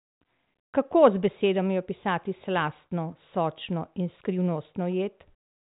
Kako z besedami opisati slastno, sočno in skrivnostno jed?